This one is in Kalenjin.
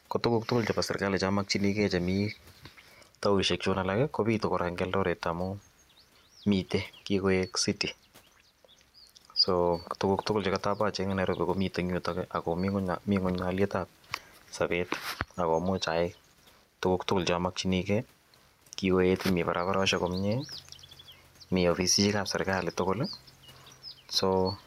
ko tuguk tugul chebo serikali chamakinik geitaonishek Chun alak bitu koraa en Eldoret amun mite kikoig city ako tukug tugul nekatawendi achenge en Nairobi komiten yuton akomi alet ab Sabet akumuch ayai tukug tukul chamakinigei kikoet koraa koroshek komie mi ofisisek ab serikalit tugul ako